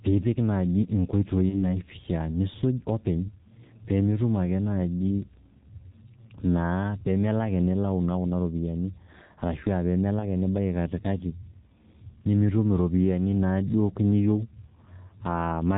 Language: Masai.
piipik naaji inkoitoi naapaasha nisuj openy peemitum ake naaji naa pemelo ake nilau kuna ropiyiani arashu pemelo nibaiki kati kati nimitum iropiyiani naaduo niyieu aa